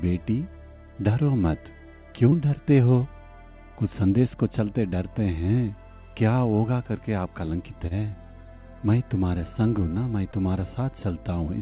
बेटी डरो मत क्यों डरते हो कुछ संदेश को चलते डरते हैं क्या होगा करके आप कलंकित है मैं तुम्हारे संग हूं ना मैं तुम्हारा साथ चलता हूँ